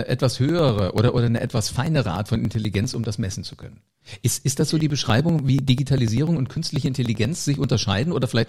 etwas höhere oder, oder eine etwas feinere Art von Intelligenz, um das messen zu können. Ist, ist das so die Beschreibung, wie Digitalisierung und künstliche Intelligenz sich unterscheiden oder vielleicht